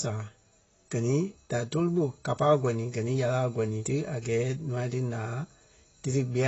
sàa gɛ ni da tóli ɓo ká pa a gɔni gɛ ni ya lí l a gɔli ti a gɛɛ nûa dí ǹaa dí dí gbêɣe